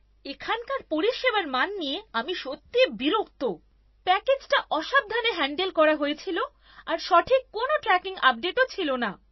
এখানকার পরিষেবার মান নিয়ে আমি সত্যিই বিরক্ত। প্যাকেজটা অসাবধানে হ্যাণ্ডেল করা হয়েছিল আর সঠিক কোনও ট্র্যাকিং আপডেটও ছিল না!